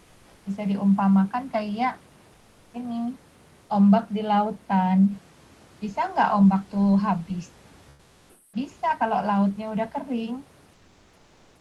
bisa diumpamakan kayak ini, ombak di lautan. Bisa nggak ombak tuh habis? Bisa kalau lautnya udah kering.